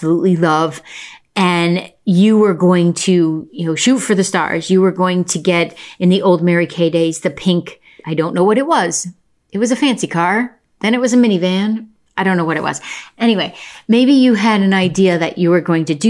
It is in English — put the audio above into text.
absolutely love. And you were going to, you know, shoot for the stars. You were going to get in the old Mary Kay days, the pink, I don't know what it was. It was a fancy car. Then it was a minivan. I don't know what it was. Anyway, maybe you had an idea that you were going to do